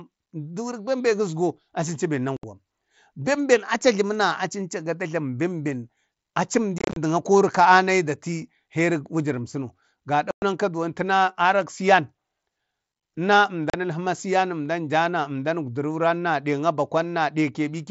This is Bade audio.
durik benbe gəsgo achi achi bek nanguwanəm. Benbe acha jlaməna, achin chacu da jlamu benbe achim diye, əmdan akorika anayi dati herək ənda msəno, gadaune təna aɗak siyan, əna əmdan alhəma siyan əmdan jnna əmdan ugduru uranna, abakwanna ɗe teɓe